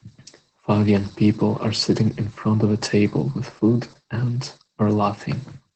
Five young people are sitting in front of a table with food and are laughing.